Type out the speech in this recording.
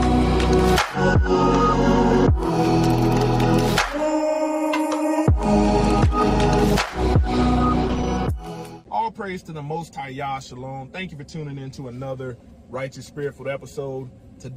praise to the Most High Yah Shalom. Thank you for tuning in to another Righteous Spiritful episode. Today